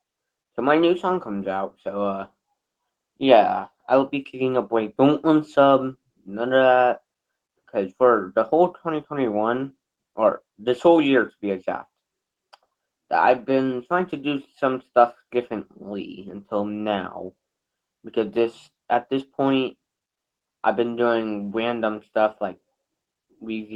So my new song comes out, so uh yeah, I'll be kicking a break. Don't unsub, none of that. Because for the whole 2021, or this whole year to be exact, that I've been trying to do some stuff differently until now, because this at this point, I've been doing random stuff like